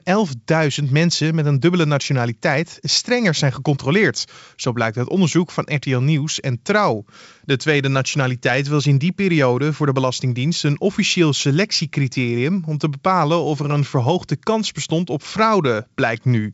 11.000 mensen met een dubbele nationaliteit strenger zijn gecontroleerd. Zo blijkt uit onderzoek van RTL Nieuws en Trouw. De tweede nationaliteit was in die periode voor de Belastingdienst een officieel selectiecriterium om te bepalen of er een verhoogde kans bestond op fraude, blijkt nu.